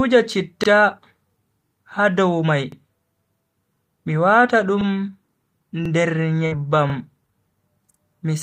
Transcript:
wuja citta ha dow mai, mi wata dum der nyebbam mi